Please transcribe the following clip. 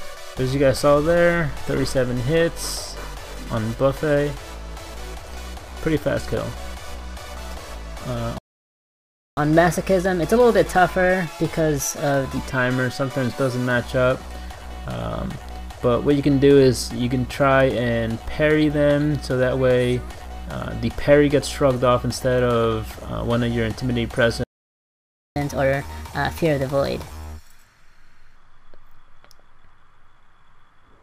As you guys saw there, 37 hits on Buffet. Pretty fast kill on Masochism, it's a little bit tougher because of the timer. Sometimes doesn't match up. Um, but what you can do is you can try and parry them so that way uh, the parry gets shrugged off instead of uh, one of your Intimidate Presence or uh, Fear of the Void.